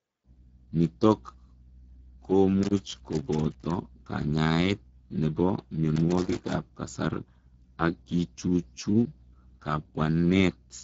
Nitook komuuch kobotoo kanyaeet nepoo mionwogik ap kasar ak kichuchuu kapwaneet